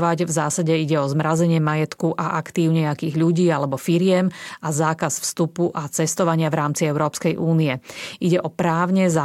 V zásade ide o zmrazenie majetku a aktív nejakých ľudí alebo firiem a zákaz vstupu a cestovania v rámci Európskej únie. Ide o právne